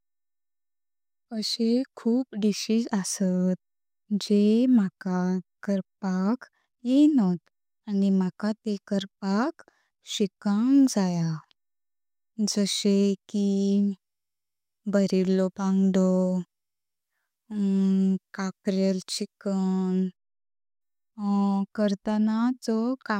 अशे खूप डिशेस अस्तात जे माका करपाक येयणात आणि माका तेह करपाक शिकंक जाया। जशे कि भरिल्लो बांंगडो, काफ्रियल चिकन करताना चो